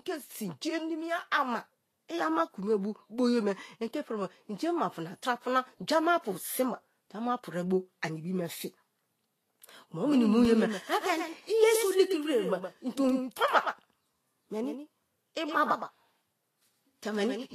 ke sin je nimi-a amai ama ku me bu boye me in ke in je mapu na tra apu na ama pu sin ba te ama- apu re bo ani bi me fi omeni mu ye me late iyeriso leki wrer kuma in tomi tonba meni iba ba te meni